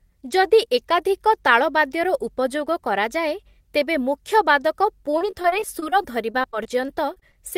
ଯଦି ଏକାଧିକ ତାଳବାଦ୍ୟର ଉପଯୋଗ କରାଯାଏ, ତେବେ ମୁଖ୍ୟ ବାଦକ ପୁଣି ଥରେ ସୁର ଧରିବା ପର୍ଯ୍ୟନ୍ତ,